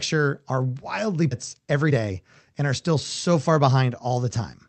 architecture are wildly limits every day and are still so far behind all the time